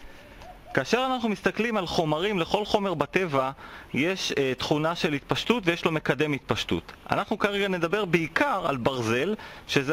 כאשר אנחנו מסתכלים על חומרים, לכל חומר בטבע יש אה, תכונה של התפשטות ויש לו מקדם התפשטות. אנחנו כרגע נדבר בעיקר על ברזל, שזה